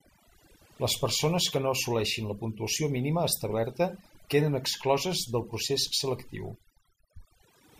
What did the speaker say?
Les persones que no assoleixin la puntuació mínima establerta queden excloses del procés selectiu.